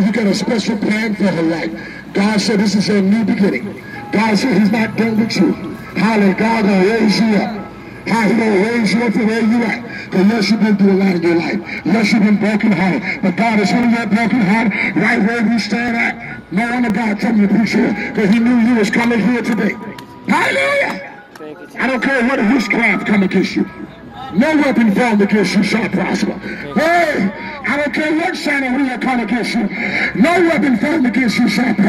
you got a special plan for her life. God said this is a new beginning. God said he's not done with you. Hallelujah. God will raise you up. How he will raise you up from where you at that yes, you've been through a lot in your life. Yes, you've been broken hearted. But God is healing that broken heart right where you stand at. No wonder God told me to preach here because he knew you was coming here today. Hallelujah! I don't care what witchcraft come against you. No weapon formed against you shall prosper. Hey, I don't care what we are come against you. No weapon formed against you shall